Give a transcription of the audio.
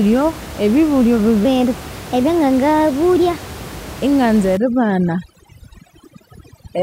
Ebibulyo bibiri ebyangangabulya inganza eribana emya